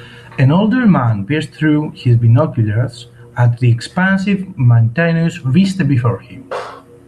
An older man peers through his binoculars at the expansive, mountainous vista before him.